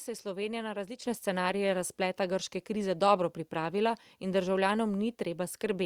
se je Slovenija na različne scenarije razpleta grške krize dobro pripravila in državljanom ni treba skrbeti.